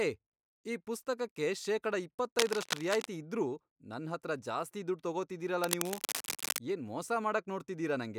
ಹೇಯ್! ಈ ಪುಸ್ತಕಕ್ಕೆ ಶೇಕಡ ಇಪ್ಪತ್ತೈದ್ರಷ್ಟ್ ರಿಯಾಯ್ತಿ ಇದ್ರೂ ನನ್ಹತ್ರ ಜಾಸ್ತಿ ದುಡ್ಡ್ ತೊಗೋತಿದೀರಲ ನೀವು. ಏನ್ ಮೋಸ ಮಾಡಕ್ ನೋಡ್ತಿದೀರ ನಂಗೆ?